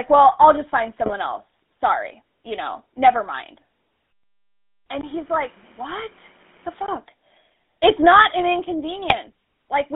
"Well, I'll just find someone else. Sorry, you know, never mind." And he's like, "What the fuck?" it's not an inconvenience. Like we